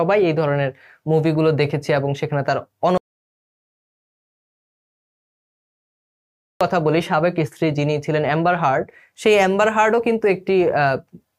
সবাই এই ধরনের মুভিগুলো দেখেছি এবং সেখানে তার কথা বলি সাবেক স্ত্রী যিনি ছিলেন অ্যাম্বার হার্ড সেই অ্যাম্বার হার্ডও কিন্তু একটি